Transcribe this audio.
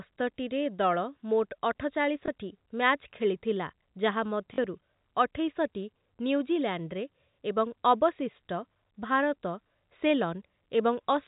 ଗସ୍ତଟିରେ ଦଳ ମୋଟ ଅଠଚାଳିଶଟି ମ୍ୟାଚ୍ ଖେଳିଥିଲା ଯାହାମଧ୍ୟରୁ ଅଠେଇଶଟି ନ୍ୟୁଜିଲାଣ୍ଡ୍‌ରେ ଏବଂ ଅବଶିଷ୍ଟ ଭାରତ, ସେଲନ୍ ଏବଂ